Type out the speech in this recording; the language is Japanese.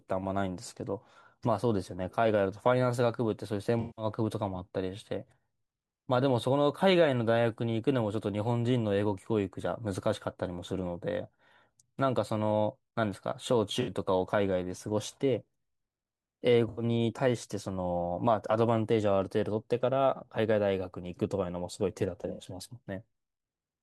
てあんまないんですけど、まあそうですよね。海外だとファイナンス学部ってそういう専学部とかもあったりして、まあでもそこの海外の大学に行くのもちょっと日本人の英語教育じゃ難しかったりもするので、なんかその、なんですか、小中とかを海外で過ごして、英語に対してその、まあアドバンテージをある程度取ってから海外大学に行くとかいうのもすごい手だったりもしますもんね。